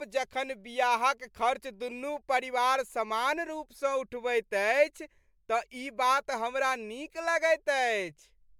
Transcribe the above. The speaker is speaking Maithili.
जखन बियाहक खर्च दुनू परिवार समान रूपसँ उठबैत अछि तँ ई बात हमरा नीक लगैत अछि।